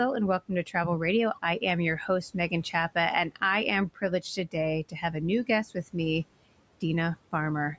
Hello and welcome to Travel Radio. I am your host Megan Chapa, and I am privileged today to have a new guest with me, Dina Farmer.